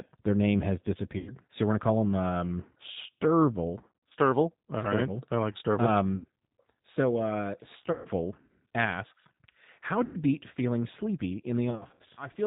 their name has disappeared. So we're going to call him um, Stervel. Sturvel. All Right. I like Stervel. Um, so uh, asks How beat feeling sleepy in the office? I feel